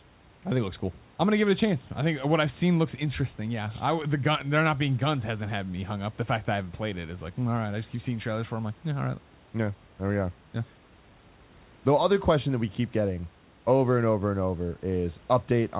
I think it looks cool. I'm gonna give it a chance. I think what I've seen looks interesting. Yeah, I, the gun, they're not being guns hasn't had me hung up. The fact that I haven't played it is like, mm, all right. I just keep seeing trailers for. It. I'm like, yeah, all right. Yeah, there we are. Yeah. The other question that we keep getting over and over and over is update on